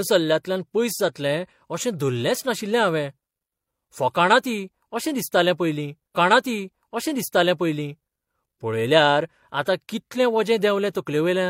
मनसल्ल्यांतल्यान पयस जातलें अशें धल्लेंच नाशिल्लें हावें. फकाणां तीं अशें दिसतालें पयलीं. पळयल्यार आतां कितलें वजें देंवलें तकलेवेल्यान!